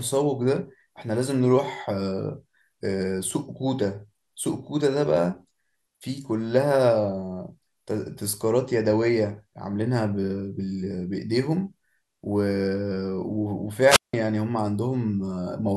التسوق ده احنا لازم نروح آه، آه، سوق كوتا سوق كوتا ده بقى في كلها ت- تذكارات يدوية عاملينها ب- بال- بإيديهم و... و- وفعلا يعني هم عندهم